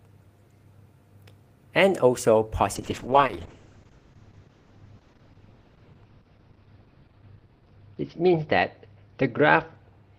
and also positive y. It means that the graph